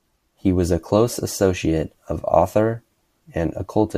He was a close associate of author and occultist